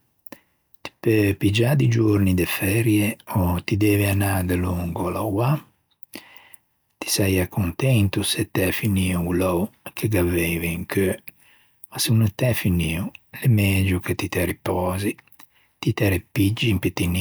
ti peu piggiâ di giorni de ferie o ti devi anâ delongo à louâ? Ti saiæ contento se t'æ finio o lou che t'aveivi in cheu ma se no t'æ finio l'é megio che ti te ripòsi, ti te repiggi un pittinin